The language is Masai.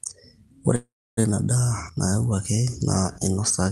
ore ina daa nayauwaki naa einosaki